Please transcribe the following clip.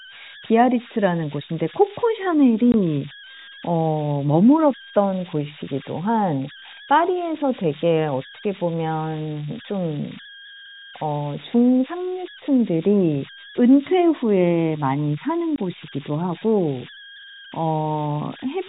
비아리츠라는 곳인데 코코 샤넬이 어, 머물었던 곳이기도 한 파리에서 되게 어떻게 보면 좀 어, 중상류층들이 은퇴 후에 많이 사는 곳이기도 하고 어,